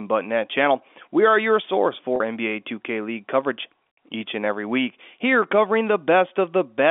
But Net channel. We are your source for NBA 2K League coverage each and every week. Here covering the best of the